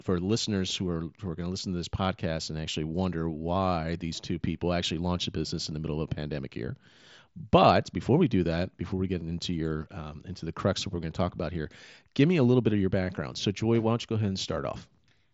for listeners who are who are going to listen to this podcast and actually wonder why these two people actually launched a business in the middle of a pandemic year. But before we do that, before we get into your um, into the crux of what we're going to talk about here, give me a little bit of your background. So, Joy, why don't you go ahead and start off?